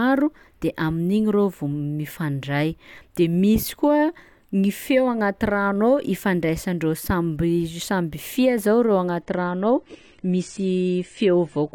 de amin'igny reo vao m- mifandray, de misy koa gny feo agnaty rano ao ifandraisandreo samby samby fia zao reo agnaty rano ao, misy feo avao